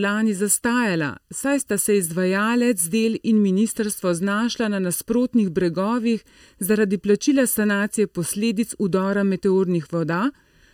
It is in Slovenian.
lani zastala, saj sta se izvajalec del in ministrstvo znašla na nasprotnih bregovih zaradi plačila sanacije posledic vdora meteornih voda,